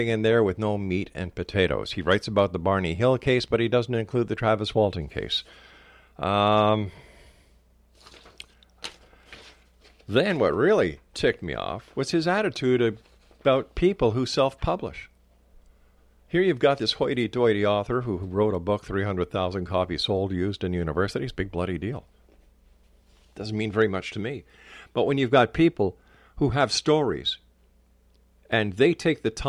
in there with no meat and potatoes. He writes about the Barney Hill case, but he doesn't include the Travis Walton case. Um, then what really ticked me off was his attitude about people who self publish. Here you've got this hoity toity author who wrote a book, 300,000 copies sold, used in universities, big bloody deal. Doesn't mean very much to me. But when you've got people who have stories, and they take the